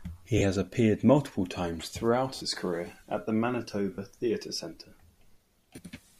He has appeared multiple times throughout his career at the Manitoba Theatre Centre.